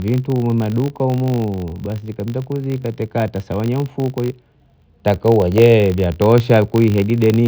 vintu mmaduka unu basi wendakizu ukatakakata sewanya mfuko takoya je vyatosha kwihe gideningwa